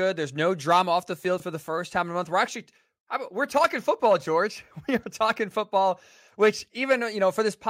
good. There's no drama off the field for the first time in a month. We're actually we're talking football, George. We are talking football, which even you know for this